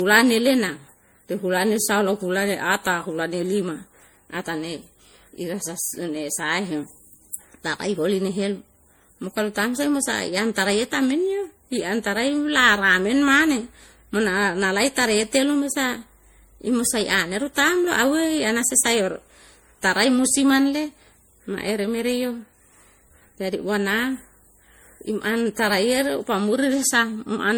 hulane lena te hulane sa lo hulane ata hulane lima atane irasa sahae he ta'i holi ne helu mo kalo tam sa mo sa i an tarayeta menio i an tarae laramen mane. mo na nalae tareye telu me sa i mosa i aneru tamlo ahuei anase sayor tarae musiman le na ere mereyo jadi uana im an taraiyare upamuri resam m'an